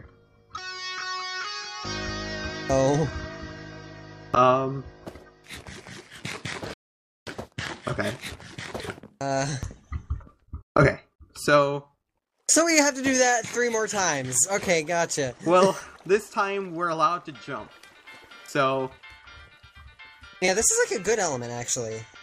Oh. Um. Okay. Uh. Okay, so. So we have to do that three more times. Okay, gotcha. well, this time we're allowed to jump. So. Yeah, this is like a good element, actually.